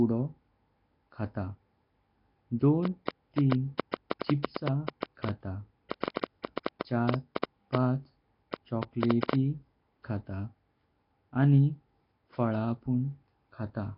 पुढो खातां। दोन तीन चिप्स खाता। चार पांच चॉकलेट खाता आनी फळा पण खातां।